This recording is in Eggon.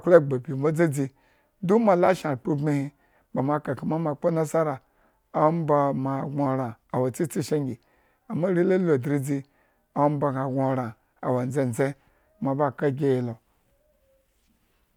klo egba gi dzadzi du mala shen akpro ubmmihi bama kakama mo kpo nasara, omba magño oran awo tsitsi sha ngi, ama are la lu adridzi omba gña gño oran awo ndzendze kuma ba ka geyi lo.